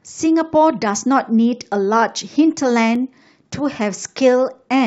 Singapore does not need a large hinterland to have scale